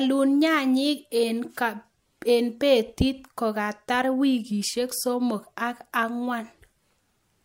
Bolun nyanyik en kabeti kokatar wikisiek somok ak ang'wan.